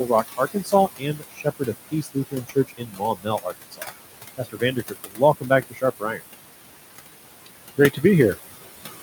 Rock, Arkansas, and Shepherd of Peace Lutheran Church in Maumelle, Arkansas. Pastor Vandercook, welcome back to Sharp Iron. Great to be here.